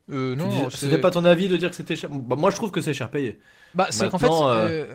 Euh, non c'était pas ton avis de dire que c'était cher. Bah, moi, je trouve que c'est cher payé. Bah, c'est qu'en fait, euh,